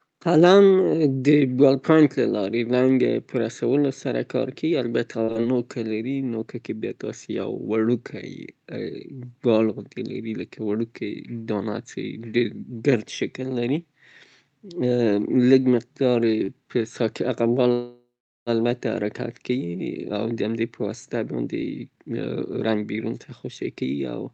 قلم د یوه کوچیني کیپ له لارې د رنګ په رسولو کار کوي، کله چه تاسې په یوه قلم فشار راوړي، پای کې یې یو توپ څرخیږي، رنګ ته اجازه ورکوي ترڅو کاغذ ته ووځي. رنګ په یوه زیرمه کې ساتل کیږي او لکه څرنګه چه تاسې لیکي، بال د قلم له وچولو څخه ساتي، چه د لیکلو